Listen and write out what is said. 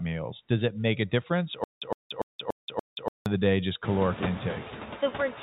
meals. Does it make a difference or of the day, just caloric intake? So for